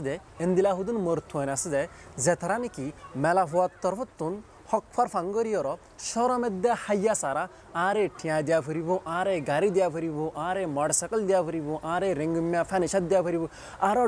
দে এন্দিলাহুদুন মোর থুয়েন আছে দে জেথারা নাকি মেলা হওয়ার তরফতুন হকফার ফাঙ্গরিয়র সরমের দে হাইয়া সারা আরে ঠিয়া দিয়া ফুরিব আরে গাড়ি দিয়া ফুরিব আরে মোটরসাইকেল দিয়া ফুরিব আরে রেঙ্গুমিয়া ফানিসাত দিয়া ফুরিব আরও